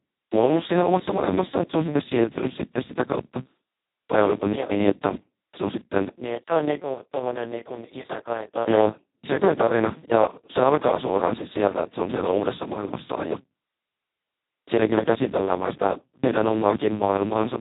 kuollut siinä omassa maailmassa, että se on sinne siirtynyt sitten sitä kautta? Vai oliko nyt Joo. niin, että se on sitten... Niin, että se on niinku tommonen niinku isekai-tarina. Joo, isekai-tarina, ja se alkaa suoraan siis sieltä, että se on siellä uudessa maailmassaan jo. Siinä kyllä käsitellään vähän sitä heidän omaakin maailmaansa.